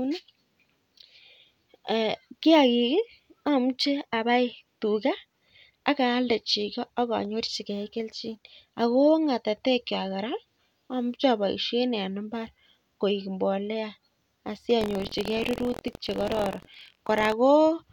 kiagik amuche abai teta ak alde cheko ak anyorchigei kelchin ako ng'atatekwai kora amuche aboishe en mbar koek mbolea. Asianyorchigei rurutik che kororon. Kora ko